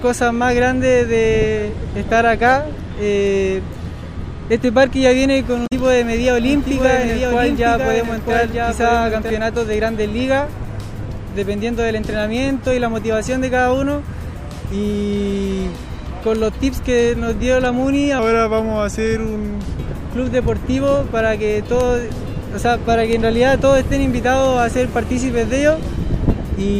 cosas más grandes de estar acá. Eh, este parque ya viene con tipo de medida olímpica en el cual ya podemos entrar quizá a campeonatos de grandes ligas, dependiendo del entrenamiento y la motivación de cada uno. Y con los tips que nos dio la MUNI, ahora vamos a hacer un club deportivo para que todos, para que en realidad todos estén invitados a ser partícipes de ellos.